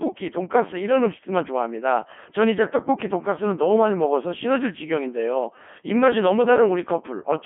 떡볶이, 돈가스 이런 음식들만 좋아합니다. 전 이제 떡볶이, 돈가스는 너무 많이 먹어서 싫어질 지경인데요. 입맛이 너무 다른 우리 커플.